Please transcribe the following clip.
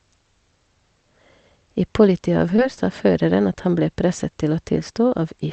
I politiavhør sa føreren at han ble presset til å tilstå av